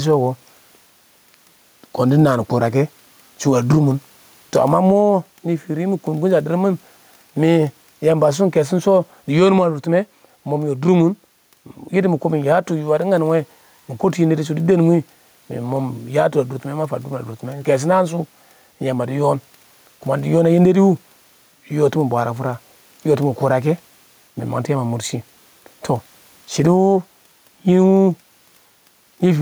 sha kɪ, kiɪn dɪ naan kʊrakɛ shɪ wa durmin nɪ fɪrɪ mɪ kunkin sha a dirmin mɪ yamba shʊ iɪng kashɔ shɪ mɪ mɪ yɪ durmin ma kɪ mɪ yatɔ yuwa dɪ ngan wɛ, mɪ kutu yanded shʊ dɪ dan wɪɪn mɪ mʊ mɪ yatɔ a dʊrtɪmɛ, iɪng kə sho naan shʊ iɪng Yamba dɪ yɪn yɪɪn a yended wur dɪ yitimin bwara faura, dɪ yiitimin kurarake mɪ mangsts yaam a worshi tɪ shɪdo nɪ wʊ nɪ